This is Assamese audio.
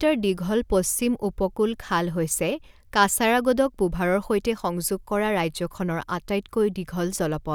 দীঘল পশ্চিম উপকূল খাল হৈছে কাচাৰাগোডক পুভাৰৰ সৈতে সংযোগ কৰা ৰাজ্যখনৰ আটাইতকৈ দীঘল জলপথ।